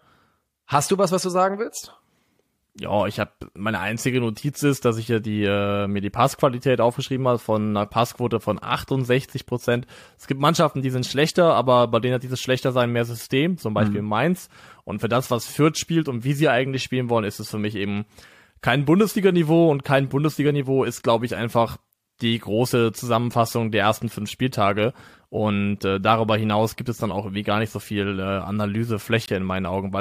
Hast du was, was du sagen willst? ja, ich habe meine einzige Notiz ist, dass ich ja die äh, mir die Passqualität aufgeschrieben habe von einer Passquote von 68 Prozent. Es gibt Mannschaften, die sind schlechter, aber bei denen hat dieses schlechter sein mehr System, zum Beispiel mhm. Mainz. Und für das, was Fürth spielt und wie sie eigentlich spielen wollen, ist es für mich eben kein Bundesliga-Niveau und kein Bundesliga-Niveau ist, glaube ich, einfach die große Zusammenfassung der ersten fünf Spieltage. Und äh, darüber hinaus gibt es dann auch irgendwie gar nicht so viel äh, Analysefläche in meinen Augen, weil